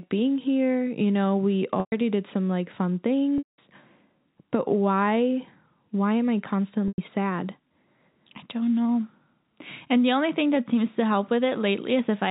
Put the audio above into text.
being here. You know, we already did some like fun things, but why, why am I constantly sad? I don't know. And the only thing that seems to help with it lately is if I